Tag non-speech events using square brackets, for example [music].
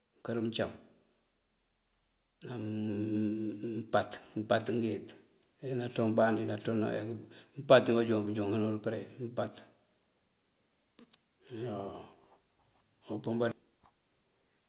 mëëncám ná [hesitation] mpat mpat ngëyët, anjá naţoŋ bandí, naţoŋ nawek, [unintelligible] mpat míimbáajooŋ bunjúŋarël përe mpat. [hesitation] umpëëmba ná